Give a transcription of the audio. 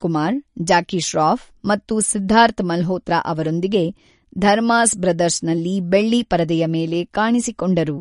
ಕುಮಾರ್, ಜಾಕಿ ಶ್ರಾಫ್ ಮತ್ತು ಸಿದ್ಧಾರ್ಥ್ ಮಲ್ಹೋತ್ರಾ ಅವರೊಂದಿಗೆ ಧರ್ಮಾಸ್ ಬ್ರದರ್ಸ್‌ನಲ್ಲಿ ಬೆಳ್ಳಿ ಪರದೆಯ ಮೇಲೆ ಕಾಣಿಸಿಕೊಂಡರು.